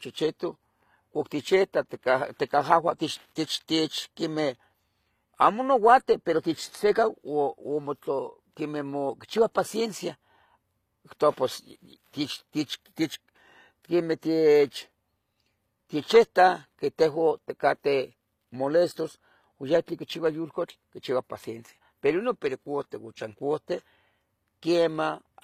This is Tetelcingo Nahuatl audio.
checheutoc octichiutoh ticahcauah tich tich quemih amo nouatih quemih quichiua paciencia techitah quemeh ticateh molestos ya tlen quinchiua in yolcatl quichiua paciencia pero inon pericohten uan chancohten quemah